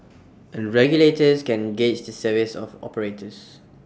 and regulators can gauge the service of operators